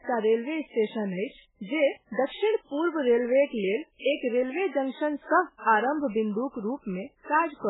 एकटा railway station अछि जे दक्षिण पूर्व रेलवेक लेल एक रेलवे जंक्शन सह आरम्भ बिन्दुक रूपमे काज